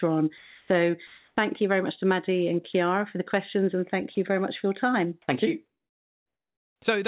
on. So thank you very much to Maddie and Kiara for the questions, and thank you very much for your time. Thank you. So